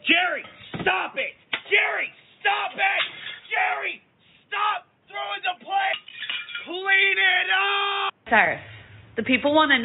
Jerry, stop it! Jerry, stop it! Jerry, stop throwing the plate! Clean it up! Cyrus, the people want to